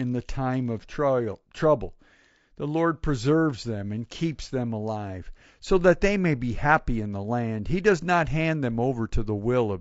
in the time of trial, trouble. The Lord preserves them and keeps them alive, so that they may be happy in the land. He does not hand them over to the will of